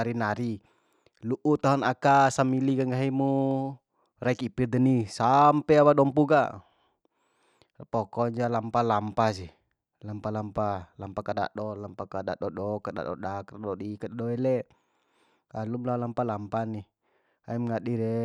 nari nari lu'u tahon aka samili ka nggahimu rai ka ipir deni sampe awa dompu ka pokonya lampa lampa sih lampa lampa lampa ka dado lampa kadao do kadado da kadado di kadado ele alum lao lampa lampa ni aim ngadi re